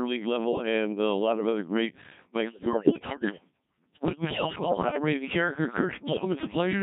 league level, and a lot of other great Michael Jordan material. With Michelle Smallmon, I'm Randy Karraker. Curt Bloom, it's a pleasure